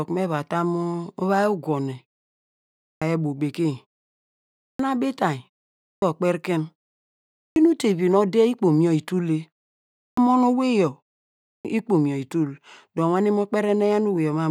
oku nu me va temu uvai ugronem, uvai ebu bekeny do abitainy okperiken dor nu tevi nu ode nepom yor itule, mon owey yor ikpom yor itul, dor uwane mu kperi enu eyan owey yor mam